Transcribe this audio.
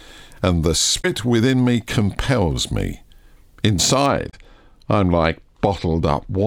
and the spirit within me compels me. Inside, I'm like bottled up